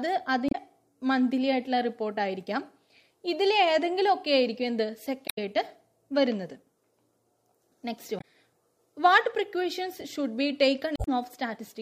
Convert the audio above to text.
അത് അതിൻ്റെ മന്ത്ലി ആയിട്ടുള്ള റിപ്പോർട്ടായിരിക്കാം ഇതിൽ ഏതെങ്കിലുമൊക്കെ ആയിരിക്കും എന്ത് സെക്കൻഡറി ഡാറ്റയായിട്ട് വരുന്നത് next what precautions should be taken of statistical